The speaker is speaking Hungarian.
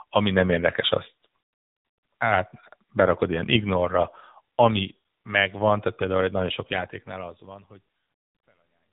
ami nem érdekes, azt át, berakod ilyen ignorra, ami megvan, tehát például egy nagyon sok játéknál az van, hogy felajánlja,